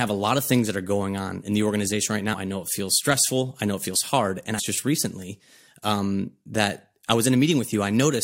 have a lot of things that are going on in the organization right now. I know it feels stressful. I know it feels hard. And I just recently um, that I was in a meeting with you. I noticed